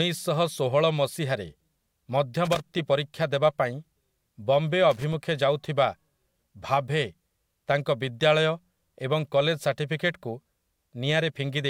ଉଣେଇଶଶହଷୋହଳ ମସିହାରେ, ମଧ୍ୟବର୍ତ୍ତୀ ପରୀକ୍ଷା ଦେବା ପାଇଁ ବମ୍ବେ ଅଭିମୁଖେ ଯାଉଥିବା ଭାଭେ ତାଙ୍କ ବିଦ୍ୟାଳୟ ଏବଂ କଲେଜ ସାର୍ଟିଫିକେଟ୍‌କୁ ନିଆଁରେ ଫିଙ୍ଗି